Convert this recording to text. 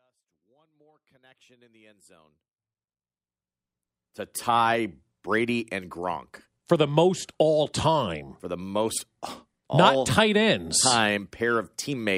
just one more connection in the end zone to tie Brady and Gronk. For the most all time. For the most all Not tight ends. Time pair of teammates